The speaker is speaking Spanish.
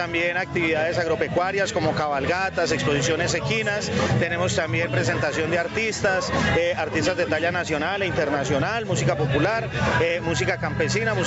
también actividades agropecuarias como cabalgatas, exposiciones equinas, tenemos también presentación de artistas, eh, artistas de talla nacional e internacional, música popular, eh, música campesina,